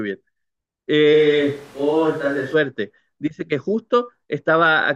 lluvia. Eh, oh, estás de suerte. Dice que justo estaba